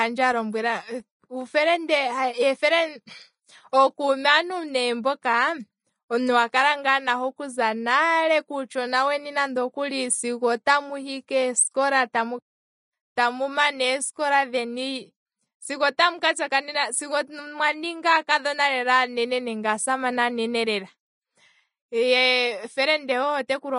handje a lombwelandje ookuume aantu ne mboka, omuntu wa kala nahe naale okuza kuutshona wohe sigo tamu hi kesikola ta- tamu katsakanena lela, sigo mwaningi aasamane aanene lela nenge aakadhona aanene, ye felende hohe oteku,